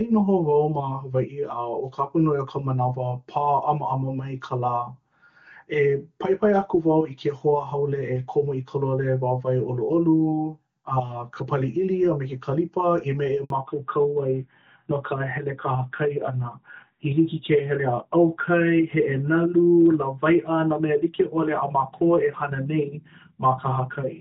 noho wau ma Hawaiʻi a ʻo ka hapa nui o ka manawa pā māʻamaʻama mai ka lā. E paepae aku wau i ke hoa haole e komo i ka lole wāwae ʻoluʻolu uh, ka paleʻili a me ke kalipa i mea e mākaukau ai no ka hele kahakai ʻana. I hiki ke hele a ʻau kai, heʻenalu, lawaiʻa, nā mea like ʻole a mākou e hana nei ma kahakai